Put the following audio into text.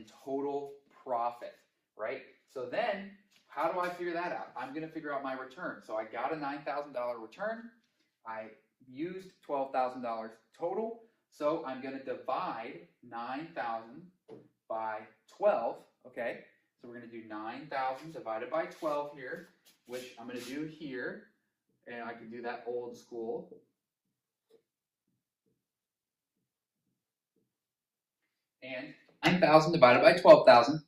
total profit, right? So then, how do I figure that out? I'm gonna figure out my return. So I got a $9,000 return. I used $12,000 total. So I'm going to divide 9,000 by 12, okay? So we're going to do 9,000 divided by 12 here, which I'm going to do here, and I can do that old school. And 9,000 divided by 12,000,